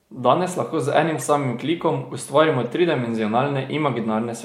Danes lahko z enim samim klikom ustvarimo tridimenzionalne imaginarne